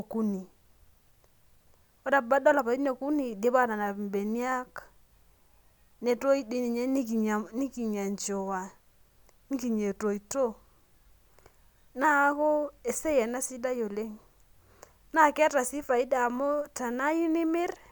okuni ,ore baada olapitin okuni eidipa atanap imbenia netoyu doi ninye nikinya enjiwa ,nikinya etoito neeku esiai ena sidai oleng ,naa keeta sii faida amu tena iyieu nimir